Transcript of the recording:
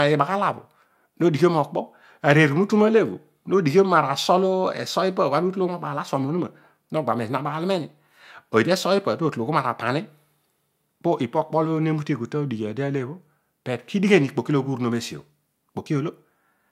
ibaghalo bho nodighiom okpo erughu tugh ale obho no dighiom ana eso araso ipa no use ootolom ara apam so ipa okpolo nemuteghu to dighi. ale bho but idighen ikpoki ho koghuron om esio? Okpoki oolo